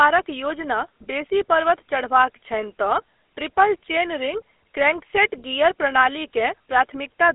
सवारक योजना बेसी पर्वत चढ़बाक छनि तँ triple chain ring crankset gear प्रणालीकेँ प्राथमिकता